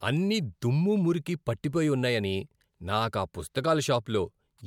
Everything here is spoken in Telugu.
అన్నీదుమ్ము, మురికి పట్టిపోయి ఉన్నాయని నాకు ఆ పుస్తకాల షాప్లో